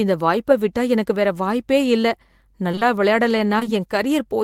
இந்த வாய்ப்பை விட்டா எனக்கு வேற வாய்ப்பே இல்ல, நல்ல விளையாடுலேன்னா என் கேரியர்